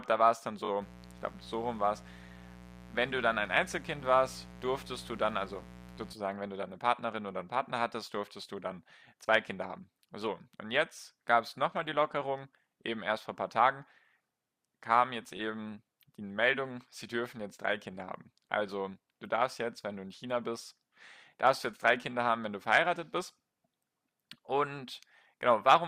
da war es dann so, ich glaube, so rum war es. Wenn du dann ein Einzelkind warst, durftest du dann, also sozusagen, wenn du dann eine Partnerin oder einen Partner hattest, durftest du dann zwei Kinder haben. So, und jetzt gab es nochmal die Lockerung, eben erst vor ein paar Tagen, kam jetzt eben die Meldung, sie dürfen jetzt drei Kinder haben. Also, du darfst jetzt, wenn du in China bist, darfst du jetzt drei Kinder haben, wenn du verheiratet bist. Und genau, warum